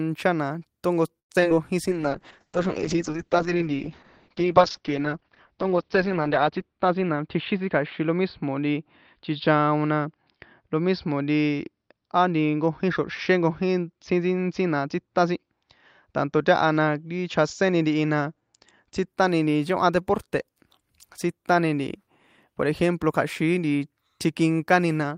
cancha na tónkotsé nkojín sin na tóxrihi̱n sin tsotsítan sin ri nti basket na tónkotsé sin na ntaha tsítan sin na tjixin sin kja̱xin lo mismo chichaon na lo ismo nti á nti nkojin xro̱xé nkojín sin ntsintsí na tsíta sin tanto táha na ri chjaséni ntihi na tsítani nchóhan deporte̱ tsítani ntipor ejemplo kja̱xin ri nti tjikinkáni na